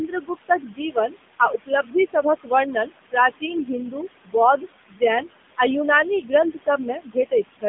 चन्द्रगुप्तक जीवन आ उपलब्धिसभक वर्णन प्राचीन हिन्दू, बौद्ध, जैन आ यूनानी ग्रन्थसबमे भेटैत छै।